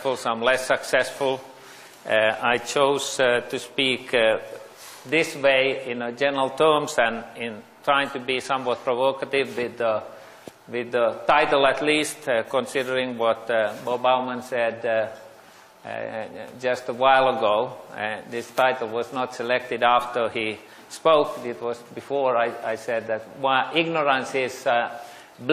some less successful. Uh, I chose uh, to speak uh, this way in uh, general terms and in trying to be somewhat provocative with, uh, with the title at least, uh, considering what Bob Aumann said just a while ago. this title was not selected after he spoke. It was before I, I said that ignorance is